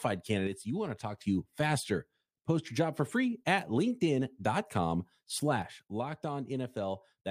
candidates you want to talk to you faster. Post your job for free at LinkedIn.com slash locked on NFL.